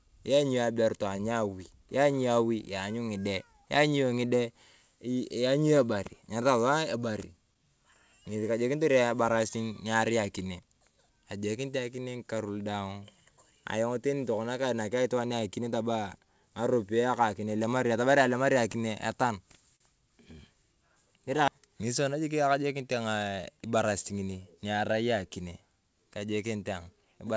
Anyany yong aberu, taany awi, iyany yong awi, ayany ng’ide, ayany yong ng’ide, iyany yong ebari enyarita sua ebari. Ng’esi kajokinitor ayong ibarasit ni arai akinee, kajokinit ayong akinee ng’ikar daang. Ayong teni tokona kainaki itwaah akinee tamaa ng'aropiyae nu kaa akinee, atamari ayong alemari akinee etaan. Ng'esi tokona kajokinit ayong ibarasit ng’ini ni arai akinee. Ng'esi kajokinit ayong